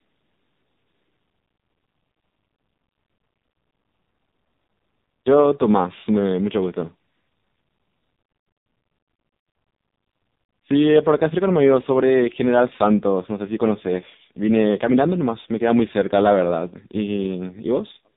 Yo, Tomás, me- mucho gusto. Sí, eh, por acá cerca no me vio sobre General Santos, no sé si conoces. Vine caminando nomás, me queda muy cerca, la verdad. ¿Y, y vos?